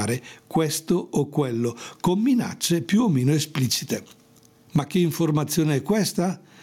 questo o quello, con minacce più o meno esplicite. Ma che informazione è questa?